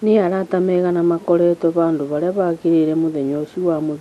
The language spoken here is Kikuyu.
Nĩ arata aigana maakoretwo handũ harĩa haagĩrĩire mũthenya ũcio wa